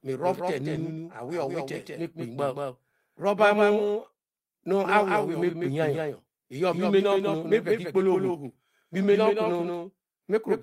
urovte nenu awiye owite mekpenbaw rovam nu awiye owite mekpenyanye iyo iyo mi mene oknu miveke ikpolo oho nukru